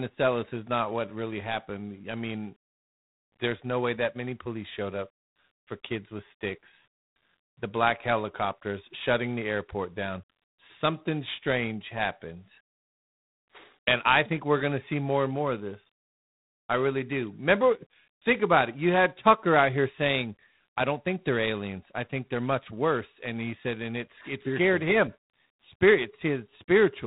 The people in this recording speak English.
to sell us is not what really happened. I mean, there's no way that many police showed up for kids with sticks, the black helicopters shutting the airport down. Something strange happened, and I think we're gonna see more and more of this. I really do. Remember, think about it. You had Tucker out here saying, "I don't think they're aliens. I think they're much worse," and he said, and it's it scared him spirit. It's his spiritual.